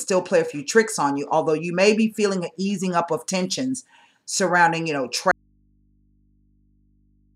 still play a few tricks on you, although you may be feeling an easing up of tensions surrounding, you know, travel,